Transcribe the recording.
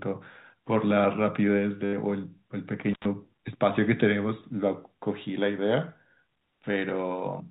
por la rapidez de, o el, el pequeño espacio que tenemos lo cogí la idea, pero,